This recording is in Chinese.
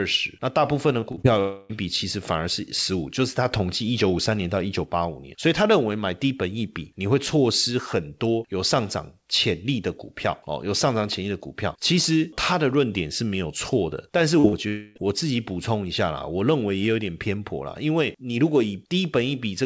十，那大部分的股票比其实反而是十五，就是他统计一九五三年到一九八五年，所以他认为买低本一比你会错失很多有上涨潜力的股票。哦，有上涨潜力的股票，其实他的论点是没有错的，但是我觉我自己补充一下啦。我认为也有点偏颇了，因为你如果以低本益比这